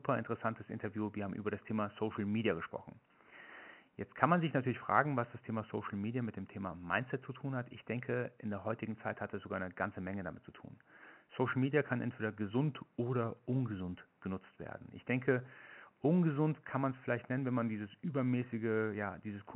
interessantes Interview. Wir haben über das Thema Social Media gesprochen. Jetzt kann man sich natürlich fragen, was das Thema Social Media mit dem Thema Mindset zu tun hat. Ich denke, in der heutigen Zeit hat es sogar eine ganze Menge damit zu tun. Social Media kann entweder gesund oder ungesund genutzt werden. Ich denke, Ungesund kann man es vielleicht nennen, wenn man dieses übermäßige, ja, dieses